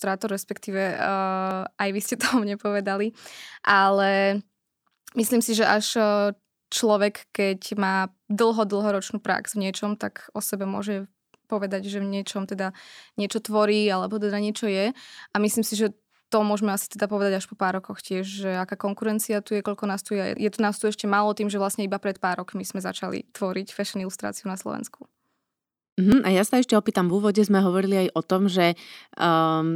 ilustrátor, respektíve uh, aj vy ste to mne povedali, ale myslím si, že až eh, človek, keď má dlho, dlhoročnú prax v niečom, tak o sebe môže povedať, že v niečom teda niečo tvorí alebo teda niečo je. A myslím si, že to môžeme asi teda povedať až po pár rokoch tiež, že aká konkurencia tu je, koľko nás tu je. Je tu nás tu ešte málo tým, že vlastne iba pred pár rokmi sme začali tvoriť fashion ilustráciu na Slovensku. Uhum, A ja sa ešte opýtam, v úvode sme hovorili aj o tom, že um,